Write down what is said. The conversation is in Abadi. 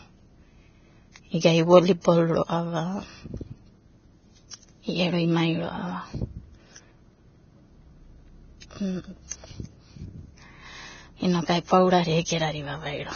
Iga ivolibol ro'ava i'eroimai ro'ava. Inoku ai paurada agedada ivavai